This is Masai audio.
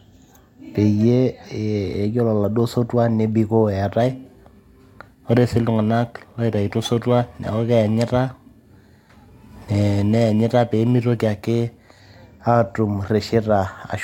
peyie ore oladuo sotwa nebikoo eetae. ore sii iltunganak oitaito osotwa neaku keanyita ee neanyita pemitoki ake atum iresheta ashu